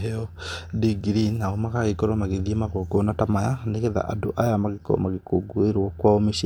kĩheo digiri nao magagĩkorwo magĩgĩthiĩ magongona ta maya nĩgetha andũ aya magĩkorwo magĩkũngũĩrwo kwao